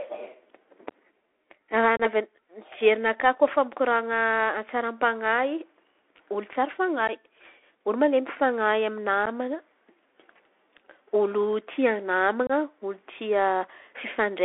Raha navy amy jerinakà koa refa mikoran̈a hatsaram-pan̈ahy: olo tsara fanahy olo malemy fan̈ahy amy naman̈a. Olo tia naman̈a olo tia fifandraisan̈a